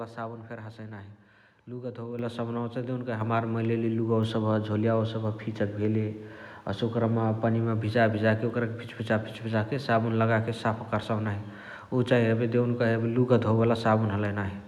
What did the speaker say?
साबुन फेरी हसइ नाही । लुगा धोवे वाला साबुनावा चाइ हमार मैलाईली लुगवा सबह झोलियावा सबह फिचके भेले हसे ओकरमा पनिमा भिजा भिजाके ओकरमा फिचफिचा फिचफिचाके साबुन लगाके साफा कर्साहु नाही । उ चाही देउनकही एबे लुगा धोवे वाला साबुन हलइ नाही